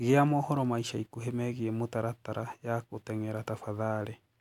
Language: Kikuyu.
gia mohoro ma ĩca ĩkũhĩ meegĩe mũtaratara ya guteng'era tafadhalĩ